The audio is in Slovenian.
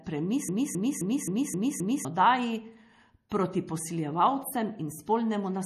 premisleke zakonodaji proti posiljevalcem in spolnemu